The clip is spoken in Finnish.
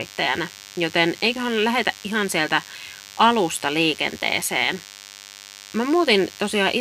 yrittäjänä. Joten eiköhän lähetä ihan sieltä alusta liikenteeseen. Mä muutin tosiaan